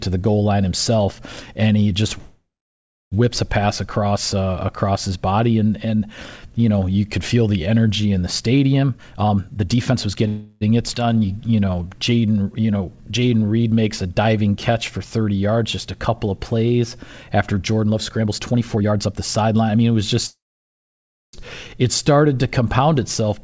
to the goal line himself, and he just whips a pass across uh, across his body, and and you know you could feel the energy in the stadium. Um, the defense was getting its done. You, you know, Jaden, you know, Jayden Reed makes a diving catch for 30 yards, just a couple of plays after Jordan Love scrambles 24 yards up the sideline. I mean, it was just, it started to compound itself,